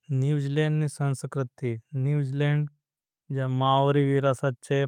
न्यूजीलैंड ने संसक्रत्ती न्यूजीलैंड जब माओरी विरासथ चे